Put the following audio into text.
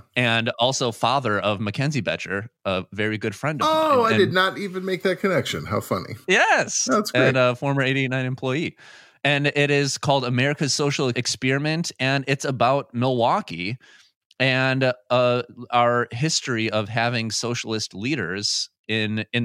and also father of Mackenzie Boettcher, a very good friend. of Oh, mine. I did not even make that connection. How funny! Yes, that's great. And a former eighty nine employee. And it is called America's Social Experiment, and it's about Milwaukee and uh, our history of having socialist leaders in in